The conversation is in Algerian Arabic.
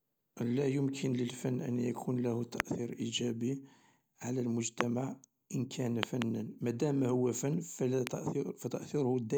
لا يمكن للفن ان يكون له تأثير ايجابي على المجتمع ان كان فنا، ما دام هو فن فتأثيره